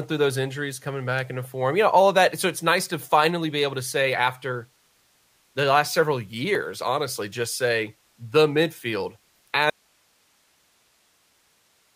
through those injuries, coming back into form. You know, all of that. So it's nice to finally be able to say after the last several years, honestly, just say the midfield as